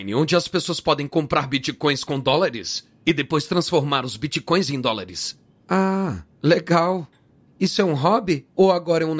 onde as pessoas podem comprar bitcoins com dólares e depois transformar os bitcoins em dólares. Ah, legal. Isso é um hobby ou agora é um